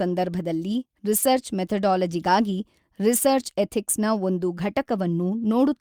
ಸಂದರ್ಭದಲ್ಲಿ ರಿಸರ್ಚ್ ಮೆಥೊಡೊಲೊಜಿಗಾಗಿ research ethics ನ ಒಂದು ಘಟಕವನ್ನು